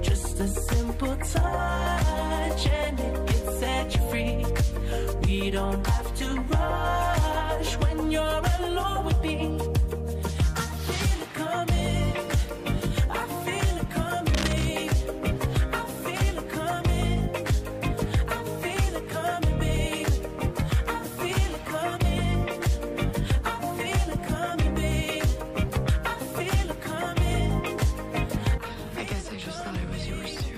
Just a simple touch And it can set you free We don't have to run I